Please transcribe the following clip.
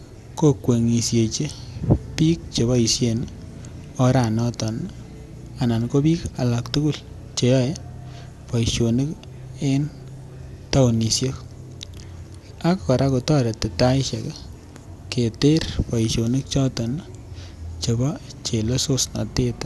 kokwenyushechi biik che boishen oranoton ii anan ko biik alak tugul che yoe boisionik ii en tounishek ak koraa kotoreti taishek ii keter boisionik choton chebo chelesosnotet